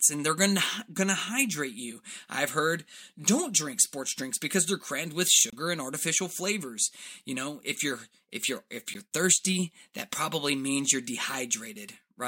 and they're going to going to hydrate you. I've heard don't drink sports drinks because they're crammed with sugar and artificial flavors. You know, if you're if you're if you're thirsty, that probably means you're dehydrated,